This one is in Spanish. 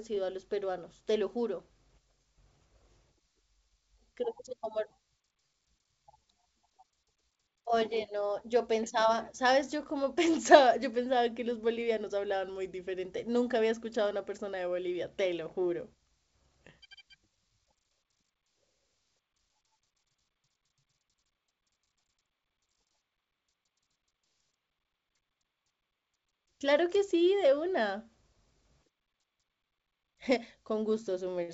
parecido a los peruanos, te lo juro. Creo que son como- Oye, no, yo pensaba, ¿sabes yo cómo pensaba? Yo pensaba que los bolivianos hablaban muy diferente. Nunca había escuchado a una persona de Bolivia, te lo juro. Claro que sí, de una. Con gusto, su